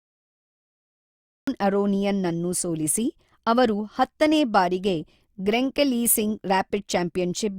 Aronian ನನ್ನು ಸೋಲಿಸಿ, ಅವರು ಹತ್ತನೇ ಬಾರಿಗೆ ಗ್ರೆಂಕೆಲೀಸಿಂಗ್ ರಾಪಿಡ್ ಚಾಂಪಿಯನ್‌ಶಿಪ್